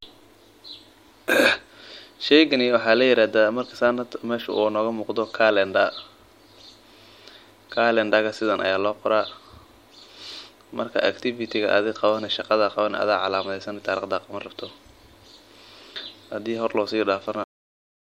Sheygani waxaa ladahaa tariqda sidan ayaa loo qoraa shaqada adhiga aad qabani adhiga